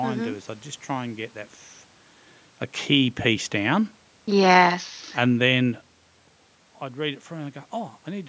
mm-hmm. and do mm-hmm. is I just try and get that f- a key piece down. Yes. And then I'd read it through and I go, oh, I need